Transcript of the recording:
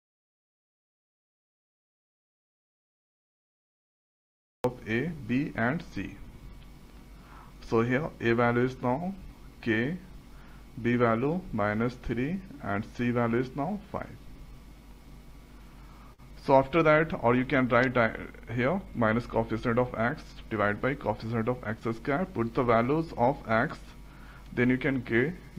of A, B and C. So here A value is now K, B value minus 3 and C value is now 5. So after that or you can write here minus coefficient of x divided by coefficient of x square put the values of x then you can get,